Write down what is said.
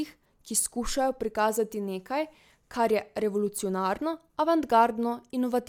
ki skušajo prikazati nekaj, kar je revolucionarno, avantgardno,